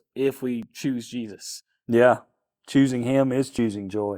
if we choose Jesus. Yeah. Choosing him is choosing joy.